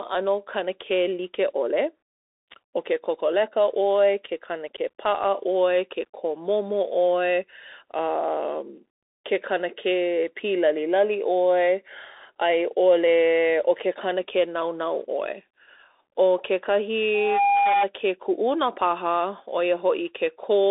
ʻano kanakē like ʻole. ʻO ke kokoleka ʻoe, ke kanakē paʻa ʻoe, ke kōmomo ʻoe, umm... Ke kanakē pīlalilali ʻoe, a i ʻole, ʻo ke kanakē naunau ʻoe. ʻO kekahi kanakē kuʻuna paha, ʻo ia hoʻi ke kō